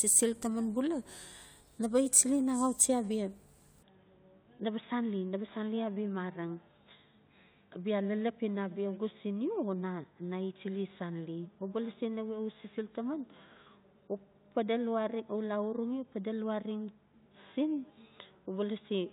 sisil taman bula na ba ichilen axauchi axachi abia, na ba sanli naba sanli abia mareng bia lalap ina abia xus sin yu na ichilen sanli. uba lasi nawe u sisil taman u pede lawareng u la urenxe u pada lawareng sin uba lasi